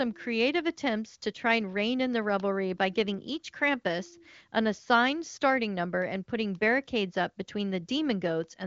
creative attempts to try and rein in the revelry by giving each Krampus an assigned starting number and putting barricades up between the demon goats and